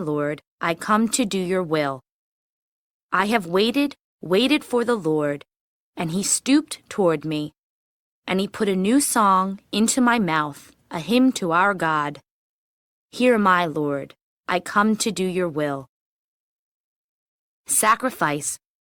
Lord, I come to do your will. I have waited, waited for the Lord, and he stooped toward me. And he put a new song into my mouth, a hymn to our God. Hear my Lord, I come to do your will. Sacrifice